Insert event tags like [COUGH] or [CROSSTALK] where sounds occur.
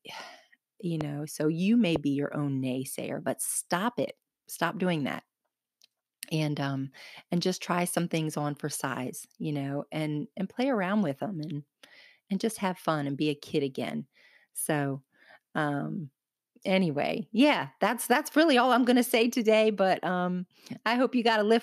[SIGHS] you know so you may be your own naysayer but stop it stop doing that and um and just try some things on for size you know and and play around with them and and just have fun and be a kid again so um anyway yeah that's that's really all i'm going to say today but um i hope you got a lift